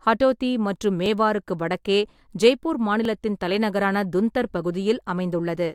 ஹடோதி மற்றும் மேவாருக்கு வடக்கே ஜெய்ப்பூர் மாநிலத்தின் தலைநகரான துந்தர் பகுதியில் அமைந்துள்ளது.